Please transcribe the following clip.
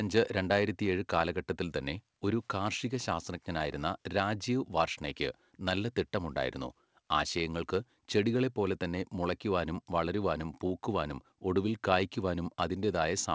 രണ്ടായിരത്തിയേഴ് കാലഘട്ടത്തിൽത്തന്നെ, ഒരു കാർഷികശാസ്ത്രജ്ഞനായിരുന്ന രാജീവ് വാർഷ്ണേക്ക് നല്ല തിട്ടമുണ്ടായിരുന്നു, ആശയങ്ങൾക്ക്, ചെടികളെപ്പോലെ തന്നെ, മുളയ്ക്കുവാനും വളരുവാനും പൂക്കുവാനും ഒടുവിൽ കായ്ക്കുവാനും അതിൻ്റെതായ